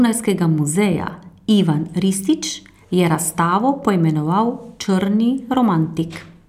dunajskega muzeja Ivan Ristić je razstavo poimenoval Črni romantik.